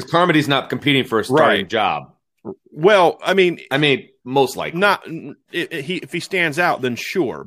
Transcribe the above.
yeah, Carmody's not competing for a starting right. job. Well, I mean, I mean, most likely not. It, it, he if he stands out, then sure.